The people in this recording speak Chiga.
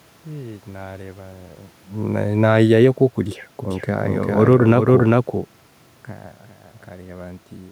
naareeba naayiyayo akokudya, konka orw'orunaku nka- nkareeba nti